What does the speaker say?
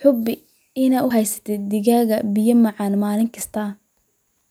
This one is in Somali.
Hubi inaad u haysatid digaagga biyo macaan maalin kasta.